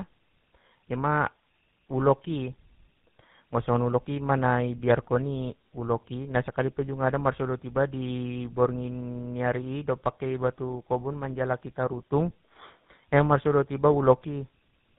ima ulok i, songon ulok ima na biarkon uloki nasakali pe jungada pasuo dohot iba i borngin ni ari i dompak ke i ba tu kobun manjaliki tarutung ima pasuo iba dot ulok i,